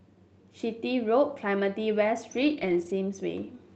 Chitty Road Clementi West Street and Sims Way